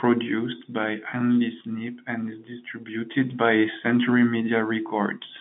produced by Andy Sneap and is distributed by Century Media Records.